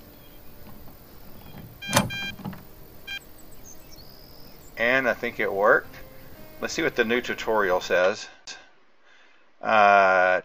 And I think it worked. Let's see what the new tutorial says. Uh,